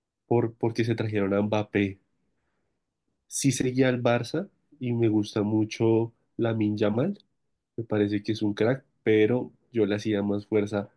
por, porque se trajeron a Mbappé. Sí seguía al Barça y me gusta mucho Lamine Yamal. Me parece que es un crack, pero yo le hacía más fuerza